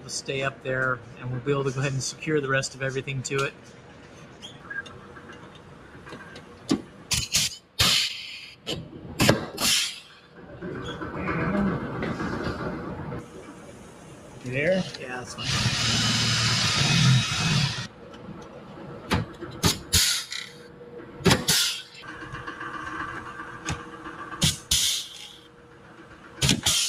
to stay up there and we'll be able to go ahead and secure the rest of everything to it.